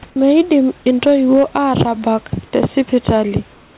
Meidim intoiuo aatabak tesipitali.